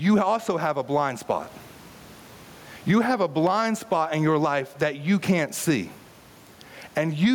you also have a blind spot. You have a blind spot in your life that you can't see. And you